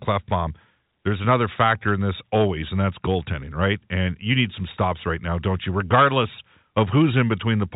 Klefbom. There's another factor in this always, and that's goaltending, right? And you need some stops right now, don't you? Regardless of who's in between the